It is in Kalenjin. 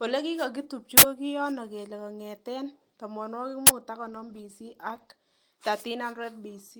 Elekikokitubchi kiyono kele kongeten 1550BC ak 1300BC